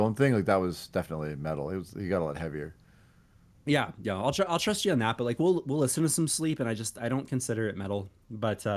own thing, like that was definitely metal. It was he got a lot heavier. Yeah, yeah, I'll tr- I'll trust you on that. But like we'll we'll listen to some sleep, and I just I don't consider it metal, but uh,